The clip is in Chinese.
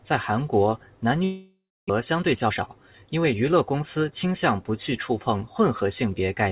在韩国，男女合相对较少，因为娱乐公司倾向不去触碰“混合性别”概